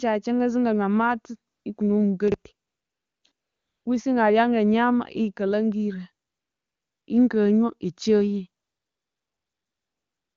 Omwangyakya nganza inganywa amathi ikune omugati kwisi ingalya ngenyama iyikalhangire, inganywa e kyai